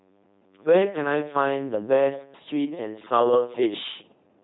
where can I find the best sweet and sour fish